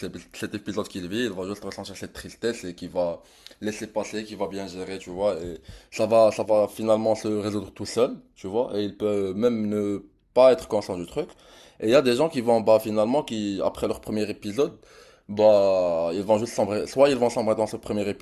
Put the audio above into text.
cet épi- cet épisode qu'il vit, il va juste ressentir cette tristesse et qui va laisser passer, qui va bien gérer, tu vois, et ça va, ça va finalement se résoudre tout seul, tu vois, et il peut même ne pas être conscient du truc. Et il y a des gens qui vont, bah finalement, qui, après leur premier épisode, bah, ils vont juste sombrer. Soit ils vont sombrer dans ce premier